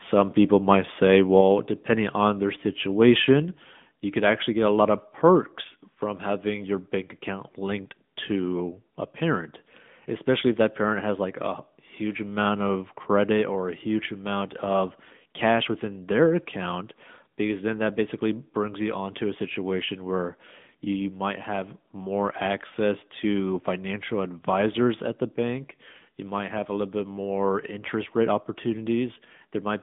some people might say, well, depending on their situation, you could actually get a lot of perks from having your bank account linked to a parent, especially if that parent has like a huge amount of credit or a huge amount of cash within their account, because then that basically brings you onto a situation where you might have more access to financial advisors at the bank you might have a little bit more interest rate opportunities. There might